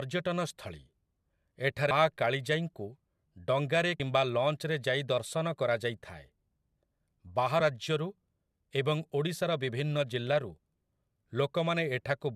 ପର୍ଯ୍ୟଟନ ସ୍ଥଳୀ । ଏଠାରେ ମାଆ କାଳିଜାଇଙ୍କୁ ଡଙ୍ଗାରେ କିମ୍ବା ଲଞ୍ଚରେ ଯାଇ ଦର୍ଶନ କରାଯାଇଥାଏ । ବାହାର ରାଜ୍ୟରୁ ଏବଂ ଓଡ଼ିଶାର ବିଭିନ୍ନ ଜିଲ୍ଲାରୁ ଲୋକମାନେ ଏଠାକୁ